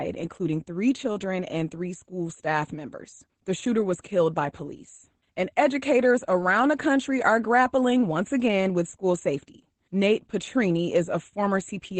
including three children and three school staff members. The shooter was killed by police. And educators around the country are grappling once again with school safety. Nate Pietrini is a former CPS